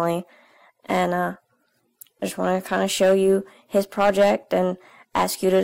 and uh, I just want to kind of show you his project and ask you to